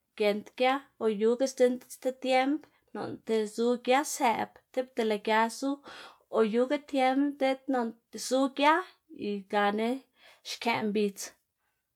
giend gia o yuga sti sti tiemb noꞌnda zu giasëꞌb, tipta lëꞌ gia zu o yuga tiemb diꞌt noꞌnda zu gia y gana xkë mbidz.